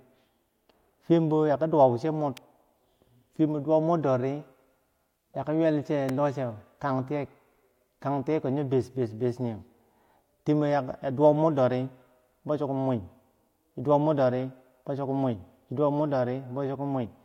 fiyembo yaki dowauche mu fiyem bo dowau murdodi yaki yuwel che loche kantiyek yo besh besh, besh beshyo, chi dowu murdodi beu chiki muyi chi mum, dowu murdore beu chiki muyi chi mum, dowu murdore beu chiki